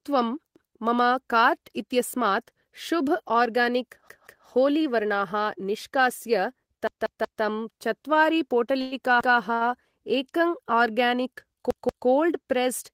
त्वं मम कार्ट् इत्यस्मात् शुभ् आर्गानिक् होलि वर्णाः निष्कास्य तं चत्वारि पोटलिकाः एकंआर्गानिक् कोल्ड् प्रेस्स्ड्